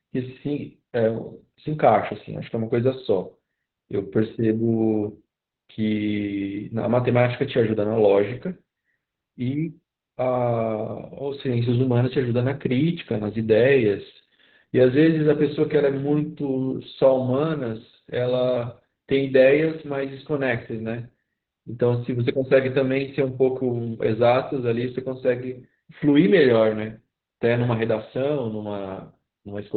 que se, é, se encaixa assim. Acho que é uma coisa só. Eu percebo que na- a matemática te ajuda na lógica. E a, as ciências humanas te ajuda na crítica, nas ideias. E às vezes a pessoa que ela é muito só humanas, ela tem ideias mais desconexas, né? Então, se você consegue também ser um pouco exatos ali, você consegue fluir melhor, né? Até numa redação, numa, numa